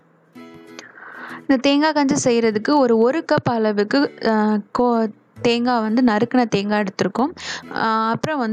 இந்த தேங்காய் கஞ்சி செய்கிறதுக்கு ஒரு ஒரு கப் அளவுக்கு கோ தேங்காய் வந்து நறுக்கின தேங்காய் எடுத்திருக்கோம் அப்புறம் வந்து